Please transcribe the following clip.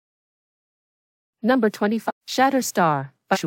Number 25. Shatterstar, bisexual.